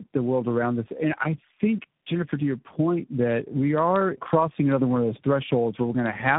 at the world around us and I think Jennifer, to your point that we are crossing another one of those thresholds where we're going to have